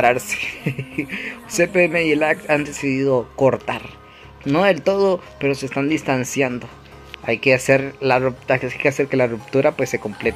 separarse. CPM y el han decidido cortar. No del todo, pero se están distanciando. Hay que hacer, la, hay que, hacer que la ruptura pues se complete